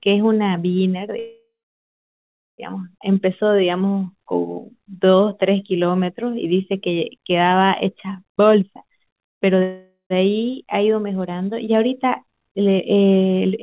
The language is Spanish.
que es una beginner, digamos, empezó, digamos, con dos, tres kilómetros y dice que quedaba hecha bolsa pero de ahí ha ido mejorando y ahorita le- eh,